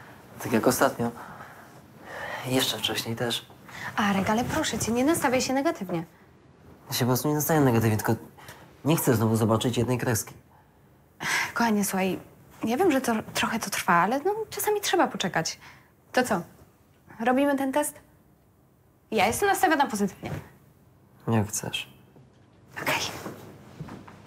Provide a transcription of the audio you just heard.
Tak jak ostatnio. Jeszcze wcześniej też. Arek, ale proszę cię, nie nastawiaj się negatywnie. Ja się po prostu nie nastaję negatywnie, tylko nie chcę znowu zobaczyć jednej kreski. Kochanie, słuchaj, ja wiem, że to trochę to trwa, ale no, czasami trzeba poczekać. To co? Robimy ten test? Ja jestem nastawiona pozytywnie. Jak chcesz.